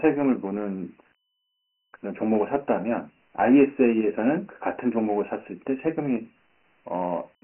세금을 무는 그런 종목을 샀다면, ISA에서는 같은 종목을 샀을 때 세금이 어,